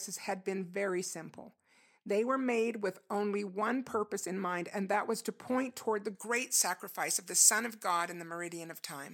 had been very simple. They were made with only one purpose in mind, and that was to point toward the great sacrifice of the Son of God in the meridian of time.